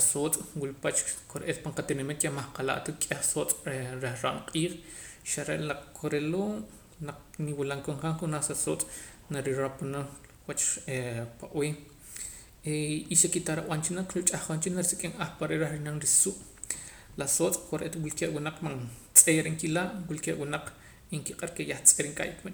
sootz' wul pach kore'eet pan qatinimiit yah man qala'ta k'eh sootz' reh ro'na q'iij xa re' la koree' loo' naq niwilam koon han junaj sa sootz' nariropana wach e pab'ee e y sikitarab'an cha naq ruu' ch'ahqon cha naq narisik'im ahpare' rah ri'nam risuuq' la soot'z kore'eet wulkee' wunaq man tz'ee'ra nkila' wulkee' wunaq nkiq'ar ke yah tz'irinka'ya ma'